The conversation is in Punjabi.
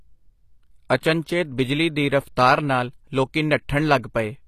ਅਚਨਚੇਤ ਬਿਜਲੀ ਦੀ ਰਫਤਾਰ ਨਾਲ ਲੋਕੀਂ ਨੱਠਣ ਲਗ ਪਏ.